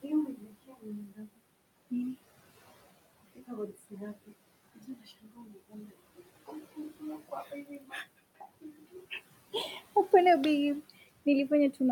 toomonu empalikino endaa e tedekenya te